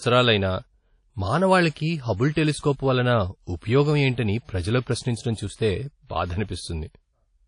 సంవత్సరాలైనా, మానవాళికి Hubble telescope వలన ఉపయోగం ఏంటని ప్రజలు ప్రశ్నించడం చూస్తే బాధనిపిస్తుంది.